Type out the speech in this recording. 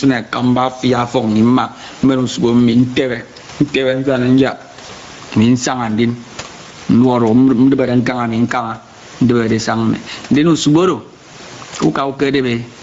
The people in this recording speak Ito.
nsine akamba afia ọfọñ mmi mma mman usube mmi ntebe e nsana nyak. Ami nsaña nain nwọñọde ndibed nkan enu nkama, ndibede esan mmi ndin usube oro uka ukedep e